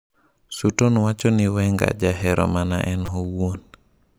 Sutton wacho ni Wenger jahero mana en owuon